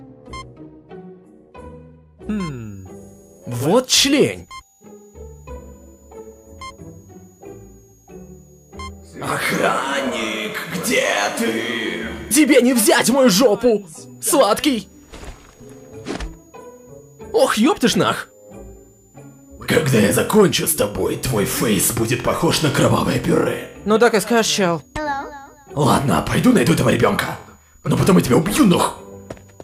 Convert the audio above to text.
Хм. Вот члень! Охранник, где ты? Тебе не взять мою жопу! Сладкий! Ох, ёб ты ж нах! Когда я закончу с тобой, твой фейс будет похож на кровавое пюре. Ну так и скажешь, чел. Ладно, пойду найду этого ребенка. Но потом я тебя убью, нух!